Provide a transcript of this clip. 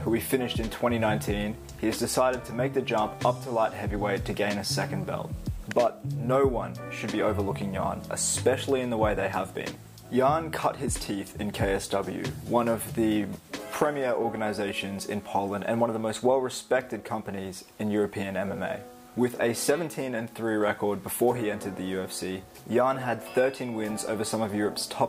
who he finished in 2019, he has decided to make the jump up to light heavyweight to gain a second belt. But no one should be overlooking Jan, especially in the way they have been. Jan cut his teeth in KSW, one of the premier organisations in Poland and one of the most well respected companies in European MMA. With a 17 3 record before he entered the UFC, Jan had 13 wins over some of Europe's top